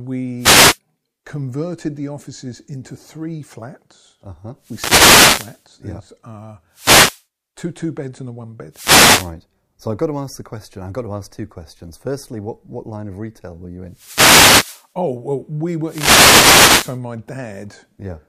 we converted the offices into three flats. Uh-huh. We still have the flats. There's yeah. uh, two two beds and a one bed. Right. So I've got to ask the question. I've got to ask two questions. Firstly, what, what line of retail were you in? Oh well, we were in clothing. So my dad, yeah,